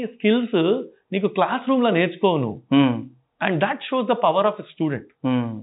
skills నీకు class room లో నువ్వు and that shows the power of student